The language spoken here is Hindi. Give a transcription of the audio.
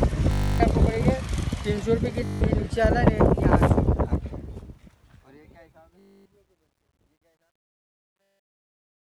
ये आपको पड़ेंगे तीन सौ रुपये के नीचे आ रहा है और ये क्या हिसाब है पी ओ के बच्चे ये क्या हिसाब है यह हज़ार रुपये